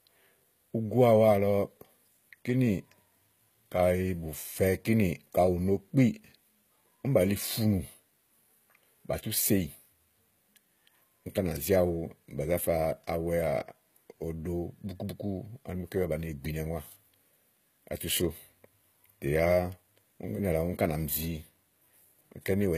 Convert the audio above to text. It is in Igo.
uguàwa àlɔɔ̀ kínì kayi bùfɛ kínì ka ù no kpíì úni bà yili funù bà tú seyì úni ká nà zí awu bà zá fa wɛà ɖo búkúbúkú ani ígbɔké ba bàni gbìnìayua atu so tè yá únì àlɔ úni ká nàmi zi uká ínìwàa,